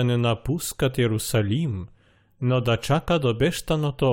не напускат Єрусалім, но да добештано то